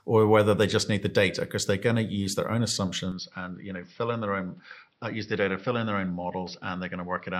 or whether they just need the data because they're going to use their own assumptions and, you know, fill in their own, uh, use the data, fill in their own models and they're going to work it